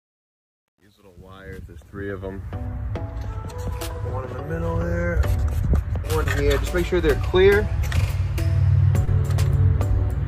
These little wires, there's three of them. One in the middle there, one here. Just make sure they're clear.